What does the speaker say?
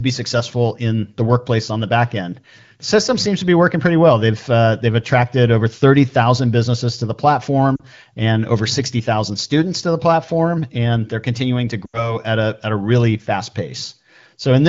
be successful in the workplace on the back end. The system seems to be working pretty well. They've uh, they've attracted over thirty thousand businesses to the platform and over sixty thousand students to the platform, and they're continuing to grow at a at a really fast pace. So in